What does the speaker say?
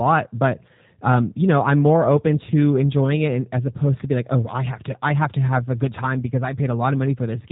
lot, but um, you know, I'm more open to enjoying it as opposed to be like, oh, I have to, I have to have a good time because I paid a lot of money for this